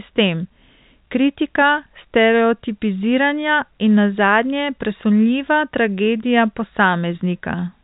sistem, kritika stereotipiziranja in nazadnje presunljiva tragedija posameznika.